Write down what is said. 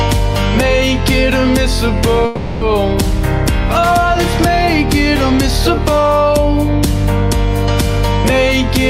Make it unmissable